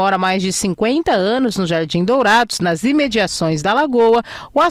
mora há mais de 50 anos no Jardim Dourados, nas imediações da lagoa, o